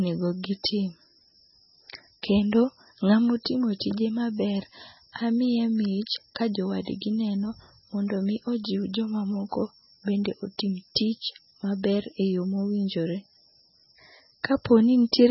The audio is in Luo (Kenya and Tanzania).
onego gitim kendo ngama otimo tije maber amiye mich ka jowadgi neno mondo omi ojiw joma moko bende otim tich maber e yoo ma owinjore. Kaponi nitiere